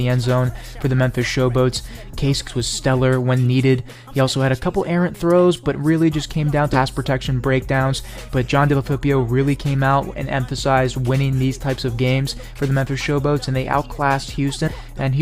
the end zone for the Memphis Showboats. Case was stellar when needed. He also had a couple errant throws, but really just came down to pass protection breakdowns. But John DeFilippo really came out and emphasized winning these types of games for the Memphis Showboats, and they outclassed Houston. And